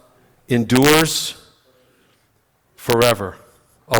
endures forever.